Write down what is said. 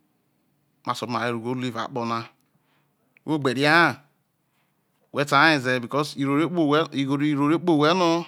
ma sai ugho ro evao akpo nana ugho gbe neha whe sai weze he because iroro re kpe owne irogho/roro ipe owhe no